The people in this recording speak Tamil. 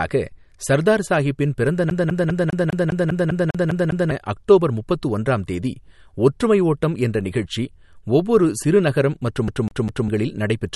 சர்தார் சாஹிப்பின் பிறந்த அக்டோபர் முப்பத்து ஒன்றாம் தேதி ஒற்றுமைஓட்டம் என்ற நிகழ்ச்சி ஒவ்வொரு சிறு நகரம் மற்றும் மாவட்டங்களில் நடைபெற்று